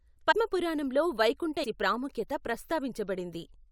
పద్మ పురాణంలో వైకుంఠ ప్రాముఖ్యత ప్రస్తావించబడింది.